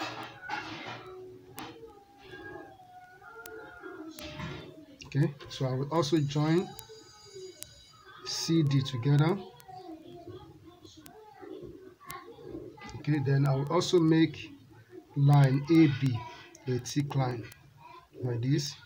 okay so I will also join CD together okay then I will also make line AB a thick line like this